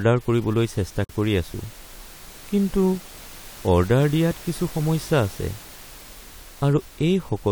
order কৰিবলৈ চেষ্টা কৰি আছোঁ কিন্তু অৰ্ডাৰ দিয়াত কিছু সমস্যা আছে আৰু এই